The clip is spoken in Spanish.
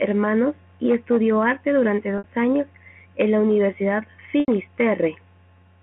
hermanos y estudió Arte durante dos años en la Universidad Finis Terrae.